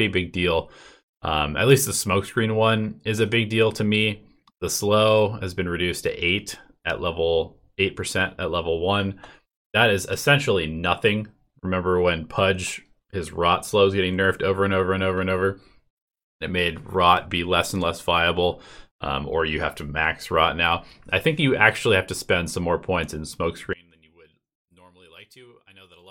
big deal. Um, at least the smokescreen one is a big deal to me. The slow has been reduced to eight at level eight percent at level one. That is essentially nothing. Remember when Pudge his rot slow is getting nerfed over and over and over and over? It made rot be less and less viable um, or you have to max rot now. I think you actually have to spend some more points in smokescreen than you would normally like to. I know that a lot